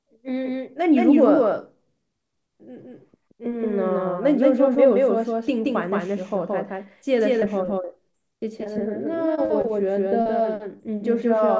嗯，那你如果嗯呢、那你就是说没有说定还的时候，他借的时候借钱的时候，那我觉得你就是要